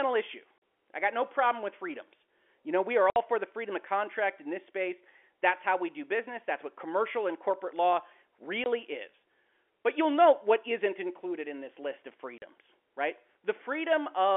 issue, I got no problem with freedoms. You know, we are all for the freedom of contract in this space. That's how we do business. That's what commercial and corporate law really is. But you'll note what isn't included in this list of freedoms, right? The freedom